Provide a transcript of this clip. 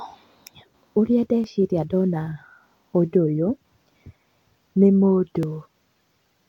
Ũrĩa ndeciria ndona ũndũ ũyũ nĩ mũndũ